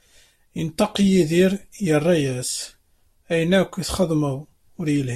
Inṭeq Yidir, irra-as: Ayen akka i txeddmeḍ, ur ilhi